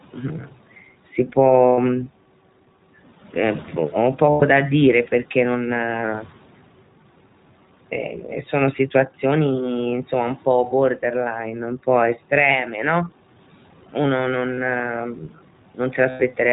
Mm. Si può, mm, eh, po- ho poco da dire perché non, eh, Eh, sono situazioni, insomma, un po' borderline, un po' estreme, no? Uno non, ehm, non se l'aspetterebbe